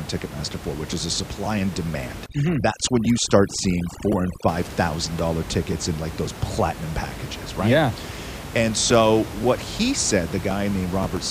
on Ticketmaster for, which is a supply and demand. Mm-hmm. That's when you start seeing four and five thousand dollar tickets in like those platinum packages, right? Yeah. And so, what he said, the guy named Robert